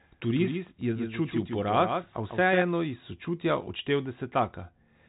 Turist je začutil poraz, a vseeno iz sočutja odštel desetaka.